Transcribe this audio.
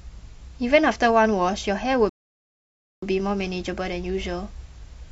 even after one wash your hair would be more manageable than usual